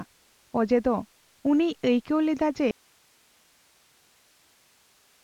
ᱚᱡᱮᱫᱚ ᱩᱱᱤᱭ ᱟᱹᱭᱠᱟᱹᱣ ᱞᱮᱫᱟ ᱡᱮ